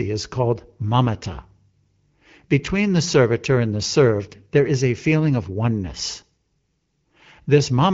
is called mamata. Between the servitor and the served, there is a feeling of oneness. This